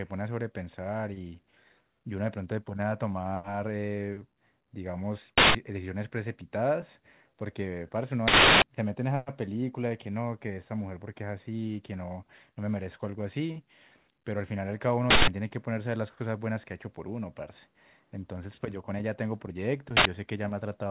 se pone a sobrepensar y y uno de pronto se pone a tomar, eh, digamos, preci- decisiones precipitadas, porque, parce, uno a veces se mete en esa película de que no, que esta mujer porque es así, que no, no me merezco algo así, pero al final y al cabo uno también tiene que ponerse a ver las cosas buenas que ha hecho por uno, parce. Entonces, pues yo con ella tengo proyectos y yo sé que ella me ha tratado